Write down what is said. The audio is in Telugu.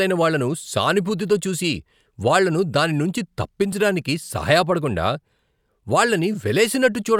వాళ్ళను సానుభూతితో చూసి వాళ్ళను దాని నుంచి తప్పించడానికి సహాయపడకుండా, వాళ్ళని వెలేసినట్టు